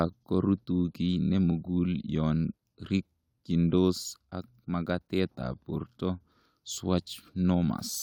korutu kiy nemugul yon rikyindos ak makatetab borto schwannomas